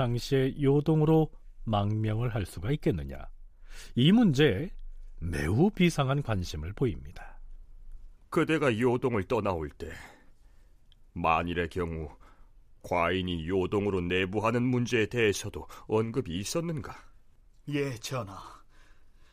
비상시에 요동으로 망명을 할 수가 있겠느냐. 이 문제에 매우 비상한 관심을 보입니다. 그대가 요동을 떠나올 때 만일의 경우 과인이 요동으로 내부하는 문제에 대해서도 언급이 있었는가? 예, 전하.